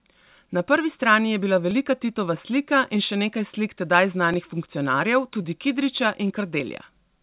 Na prvi strani je bila velika Titova slika in še nekaj slik tedaj znanih funkcionarjev, tudi Kidriča in Kardelja.